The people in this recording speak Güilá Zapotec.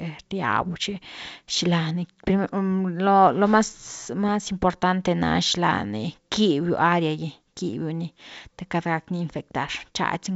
riabu gula chi, xilani, lo mas, mas importante na xila ni, quibiu área gy, quibiu ni te queity gack ni infectar chic